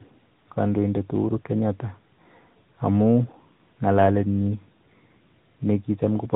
kandoindet Unuru Kenyatta amun ng'alalet nyi ne kicham kopa